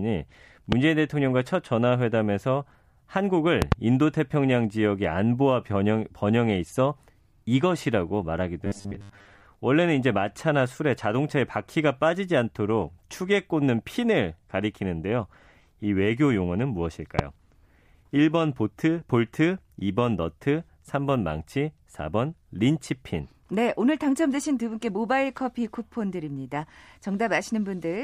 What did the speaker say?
문재인 대통령과 첫 전화회담에서 한국을 인도태평양 지역의 안보와 변형, 번영에 있어 이것이라고 말하기도 했습니다. 원래는 이제 마차나 술에 자동차에 바퀴가 빠지지 않도록 축에 꽂는 핀을 가리키는데요. 이 외교 용어는 무엇일까요? 1번 보트, 볼트, 2번 너트, 3번 망치, 4번 린치핀. 네, 오늘 당첨되신 두 분께 모바일 커피 쿠폰 드립니다. 정답 아시는 분들